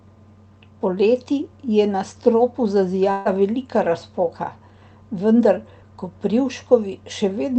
Poleti je na stropu zazijala velika razpoka, vendar Koprivškovi še vedno